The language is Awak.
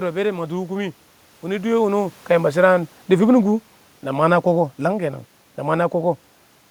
tera ba bɪ mangtɔ wɪɪn komi kɪ wuni dʊ wumi kə Yamba shiram dɪ fibin kʊ na mang na koko lang na mang nɛ koko